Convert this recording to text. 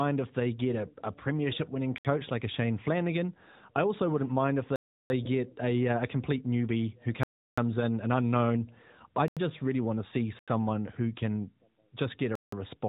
mind if they get a, a premiership winning coach like a Shane Flanagan. I also wouldn't mind if they get a, uh, a complete newbie who comes in, an unknown. I just really want to see someone who can just get a response